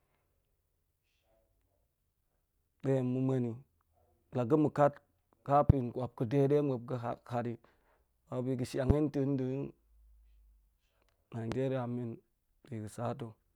de ma̱ muen i la̱ da̱ ma̱ kat de muop ga̱ kat i oh to bi ga̱shiong hen ta̱ ga̱ nigeria men biga̱sata̱.